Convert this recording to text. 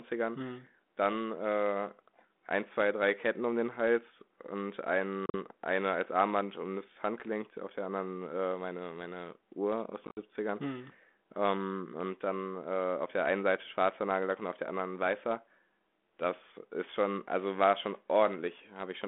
90ern. Mhm. Dann, äh, ein, zwei, drei Ketten um den Hals und ein, eine als Armband um das Handgelenk, auf der anderen äh, meine, meine Uhr aus den 70ern. Mhm. Um, ähm, und dann äh, auf der einen Seite schwarzer Nagellack und auf der anderen weißer. Das ist schon, also war schon ordentlich, habe ich schon